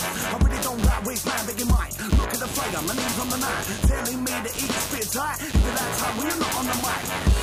I really don't like waste man, big in mind. Look at the flyer, my name's on the night. Telling me to eat, spit tight. If you like time, we're not on the mic.